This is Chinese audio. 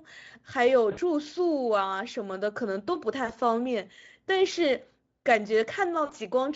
还有住宿啊什么的，可能都不太方便。但是感觉看到极光